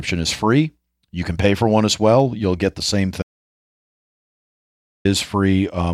is free. You can pay for one as well. You'll get the same thing is free, um,